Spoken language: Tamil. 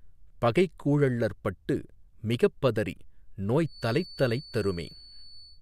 பகைக் கூழள்ளற்பட்டு மிகப்பதறி நோய்த் தலைத்தலைத்தருமே